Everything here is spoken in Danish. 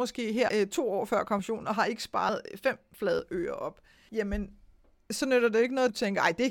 måske her øh, to år før konfirmation og har ikke sparet fem flade øer op. Jamen, så nytter det ikke noget, tænker, ej, det